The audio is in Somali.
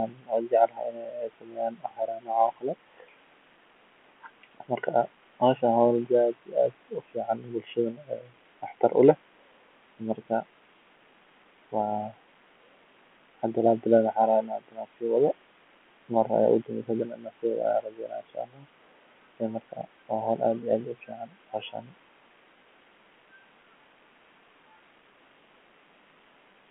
nolosha caafimaadka leh.